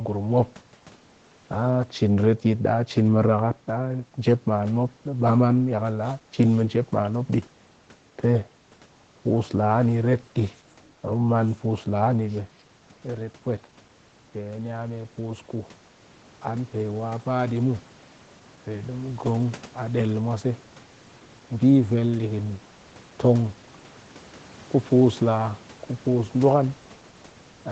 Ngurum mop ɗaa cin reyit ɗa cin mirekat, njep man mop ɗɨ bam an yakal da cin mɨ njep man mop dɨ. te pus laa ni ret di mop man pus la ni di ret pwet pe niya me pus ku an pee wa ɓaa ɗi muw, pe ɗɨ gong a del mwase, bi vel dighin tong ku puus laa ku puus ɗuk'an